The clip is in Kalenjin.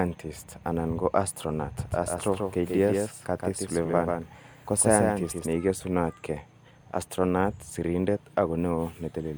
Scientist/astronaut AstroKDS Kathy Sullivan ko scientist neigesunotke, astronaut, sirindet ako neo netelechin